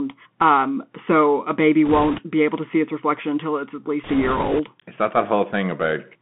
um, so a baby won't be able to see its reflection until it's at least a year old. It's not that whole thing about